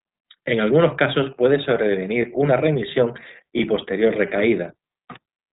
En algunos casos, puede sobrevenir una remisión y posterior recaída.